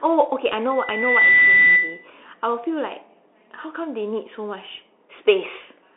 oh okay I know what I know what is strange already I will feel like how come they need so much space